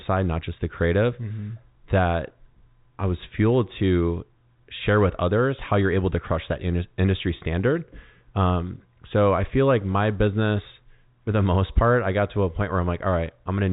side, not just the creative, mm-hmm. that I was fueled to share with others how you're able to crush that in- industry standard. Um, so I feel like my business, for the most part, I got to a point where I'm like, all right, I'm going